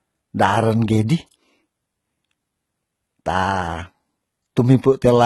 daren gedi ta tumipu